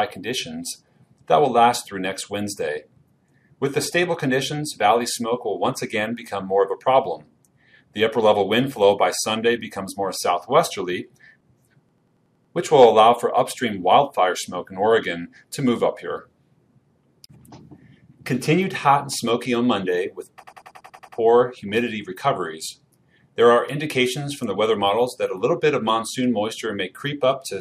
conditions that will last through next Wednesday. With the stable conditions, valley smoke will once again become more of a problem. The upper level wind flow by Sunday becomes more southwesterly, which will allow for upstream wildfire smoke in Oregon to move up here. Continued hot and smoky on Monday with poor humidity recoveries. There are indications from the weather models that a little bit of monsoon moisture may creep up to